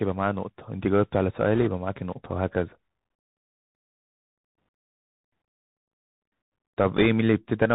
يبقى معايا نقطة أنت جاوبت على سؤالي يبقى معاكي نقطة وهكذا طب ايه مين اللي يبتدي أنا